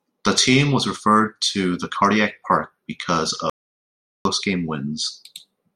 The team was referred to the "Cardiac Pack" because of close game wins.